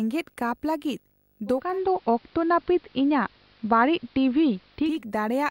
ᱡᱮᱜᱮᱫ ᱠᱟᱯ ᱞᱟᱹᱜᱤᱫ ᱫᱚᱠᱟᱱ ᱫᱚ ᱚᱠᱛᱚ ᱱᱟᱹᱯᱤᱛ ᱤᱧᱟᱹᱜ ᱵᱟᱹᱲᱤᱡ ᱴᱤᱵᱷᱤᱭ ᱴᱷᱤᱠ ᱫᱟᱲᱮᱭᱟᱜ